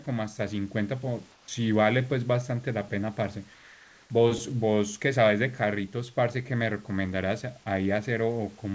como hasta 50 po- si vale pues bastante la pena, parce. Vos, vos que sabes de carritos, parce, que me recomendarás ahí hacer o, o cómo,